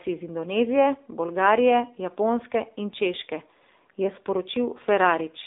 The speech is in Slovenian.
iz Indonezije, Bolgarije, Japonske in Češke, je sporočil Ferarič.